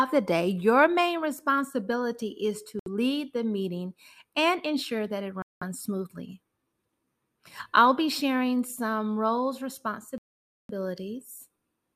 of the day, your main responsibility is to lead the meeting and ensure that it runs smoothly. I'll be sharing some roles, responsibilities,